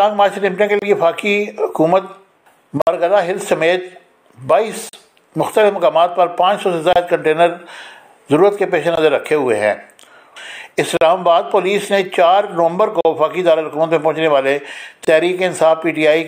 long march से निपटने के लिए फाकी हुकूमत मरगला हिल समेत बाईस मुख्तलिफ मकाम पर पाँच सौ से ज़्यादा कंटेनर ज़रूरत के पेश नज़र रखे हुए हैं इस्लामाबाद पुलिस ने 4 नवंबर को फकी दारकूमत में पहुँचने वाले तहरीक इंसाफ पी टी आई